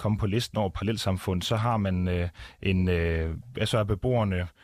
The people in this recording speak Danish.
komme på listen over parallelsamfund, så har man øh, en... Øh, altså er beboerne...